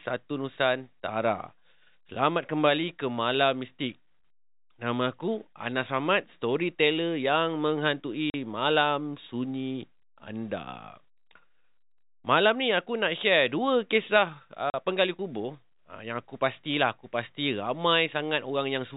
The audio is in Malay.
satu Nusantara. Selamat kembali ke Malam Mistik. Nama aku Anas Rahmat, storyteller yang menghantui malam sunyi anda. Malam ni aku nak share dua kisah uh, penggali kubur Uh, yang aku pastilah, aku pasti ramai sangat orang yang